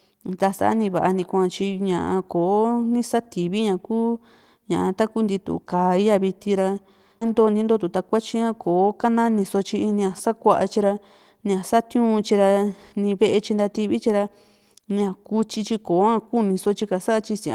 ta sani va´a ni kua tyi koni sativi ña ku ña takuntitu kaá ya viti ra ntonti ntotu takuaty ha ko kanani tyi nia kakua tyi ra nia satiun tyi ra ni ve´e tyi ko ntativi tyi ra nia kutyi tyi koa kuniso tyi ka sa tyi